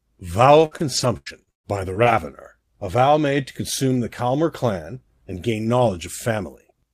Vow of Consumption by the Ravener, a vow made to consume the Calmer clan and gain knowledge of family.